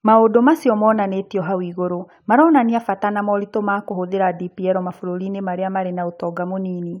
Maũndũ macio mana monanĩtio hau igũrũ maronania bata na moritũ ma kũhũthĩra DPL mabũrũri-inĩ marĩa marĩ na ũtonga mũnini.